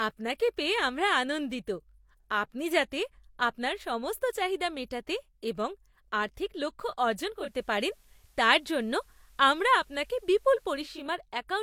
আপনাকে পেয়ে আমরা আনন্দিত। আপনি যাতে আপনার সমস্ত চাহিদা মেটাতে এবং আর্থিক লক্ষ্য অর্জন করতে পারেন, তার জন্য আমরা আপনাকে বিপুল পরিসীমার অ্যাকাউন্টের